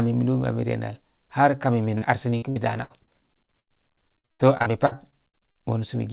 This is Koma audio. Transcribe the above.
āmi mi lūū abə mi renə' al har kami mene ar sə ninkə mi danə āw. sə' ami pat wanūū səmi